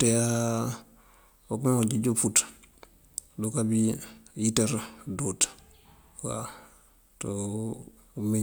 unţuye áa okema onjeej ufuţ urukabí wíţ dúuţ ţí umee